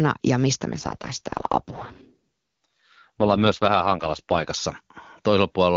ja mistä me saataisiin täällä apua. Me ollaan myös vähän hankalassa paikassa. Toisella puolella